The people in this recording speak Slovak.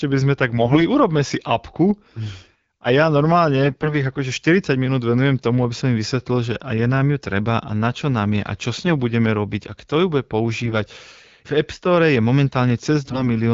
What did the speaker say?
by sme tak mohli, urobme si apku. Hm. A ja normálne prvých akože 40 minút venujem tomu, aby som im vysvetlil, že a je nám ju treba a na čo nám je a čo s ňou budeme robiť a kto ju bude používať v App Store je momentálne cez 2 milióny